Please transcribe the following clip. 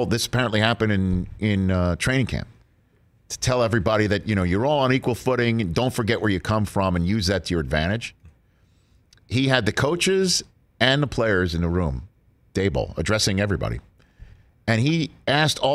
this apparently happened in, in uh, training camp to tell everybody that, you know, you're all on equal footing and don't forget where you come from and use that to your advantage. He had the coaches and the players in the room, Daboll, addressing everybody. And he asked all